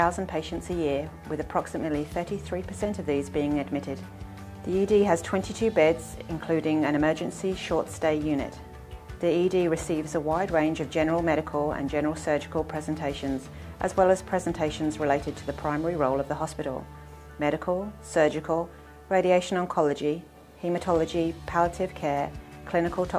patients a year with approximately 33% of these being admitted. The ED has 22 beds including an emergency short stay unit. The ED receives a wide range of general medical and general surgical presentations, as well as presentations related to the primary role of the hospital medical, surgical, radiation oncology, haematology, palliative care, clinical